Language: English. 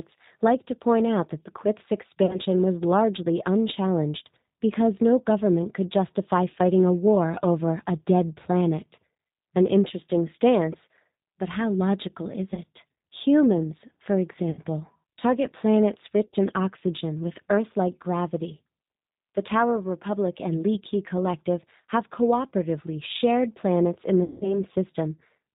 like to point out that the Quith's expansion was largely unchallenged because no government could justify fighting a war over a dead planet. An interesting stance, but how logical is it? Humans, for example, target planets rich in oxygen with Earth like gravity. The Tower Republic and Leeki Collective have cooperatively shared planets in the system,